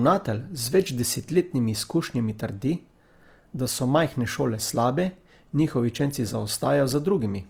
Ravnatelj z večdesetletnimi izkušnjami trdi, da so majhne šole slabe, njihovi učenci zaostajajo za drugimi.